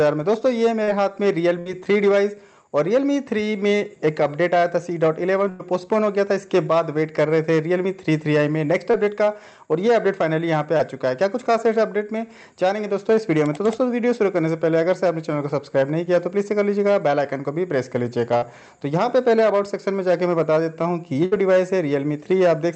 बाजार में दोस्तों ये मेरे हाथ में Realme 3 थ्री डिवाइस और Realme 3 थ्री में एक अपडेट आया था सी डॉट इलेवन जो पोस्टपोन हो गया था इसके बाद वेट कर रहे थे Realme 3 थ्री थ्री आई में नेक्स्ट अपडेट का और ये अपडेट फाइनली यहाँ पे आ चुका है क्या कुछ खास है अपडेट में जानेंगे दोस्तों इस वीडियो में तो दोस्तों वीडियो शुरू करने से पहले अगर से आपने चैनल को सब्सक्राइब नहीं किया तो प्लीज़ से कर लीजिएगा बेल आइकन को भी प्रेस कर लीजिएगा तो यहाँ पर पहले अबाउट सेक्शन में जाके मैं बता देता हूँ कि ये जो डिवाइस है रियल मी थ्री आप देख